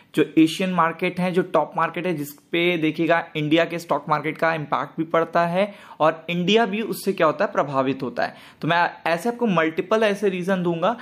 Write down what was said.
जो Asian market है जो टॉप मार्केट है जिस पे देखिएगा इंडिया के स्टॉक मार्केट का इम्पैक्ट भी पड़ता है और इंडिया भी उससे क्या होता है प्रभावित होता है तो मैं ऐसे आपको मल्टीपल ऐसे रीज़न दूंगा